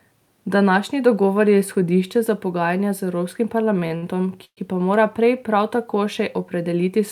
Današnji dogovor je izhodišče za pogajanja z Evropskim parlamentom, ki pa mora prej prav tako še opredeliti